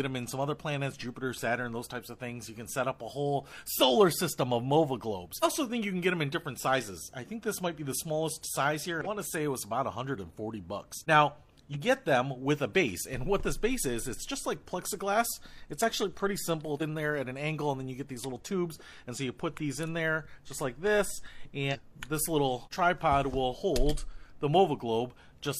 them in some other planets, Jupiter, Saturn, those types of things. You can set up a whole solar system of MOVA globes. also think you can get them in different sizes. I think this might be the smallest size here, want to say it was about 140 bucks. Now, you get them with a base. And what this base is, it's just like plexiglass. It's actually pretty simple. It in there at an angle, and then you get these little tubes. And so you put these in there just like this, and this little tripod will hold the Mova Globe just